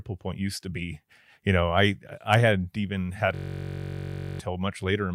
triple point used to be you know, I I hadn't even had until much later in